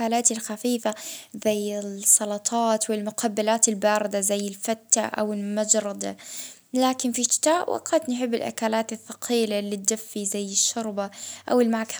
الخفيفة زي السلاطة والمشاوي اه وفي الشتا نحب الأكلات الدسمة زي الكسكسي